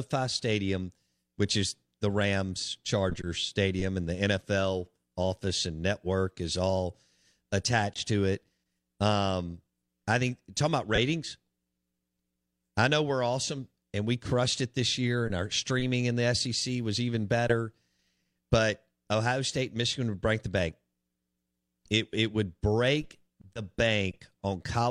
Stadium, which is the Rams Chargers Stadium, and the NFL office and network is all attached to it. Um, I think talking about ratings, I know we're awesome and we crushed it this year, and our streaming in the SEC was even better. But Ohio State, Michigan would break the bank. It it would break the bank on college